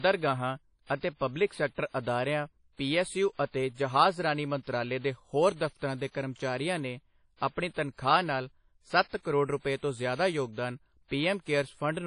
ਬੰਦਰਗਾਹਾਂ ਅਤੇ public sector ਅਦਾਰਿਆਂ PSU ਅਤੇ ਜਹਾਜ਼ਰਾਨੀ ਮੰਤਰਾਲੇ ਦੇ ਹੋਰ ਦਫ਼ਤਰਾਂ ਦੇ ਕਰਮਚਾਰੀਆਂ ਨੇ ਆਪਣੀ ਤਨਖ਼ਾਹ ਨਾਲ ਸੱਤ ਕਰੋੜ ਰੁਪਏ ਤੋਂ ਜ਼ਿਆਦਾ ਯੋਗਦਾਨ ਪੀਐੱਮ ਕੇਅਰਸ ਫੰਡ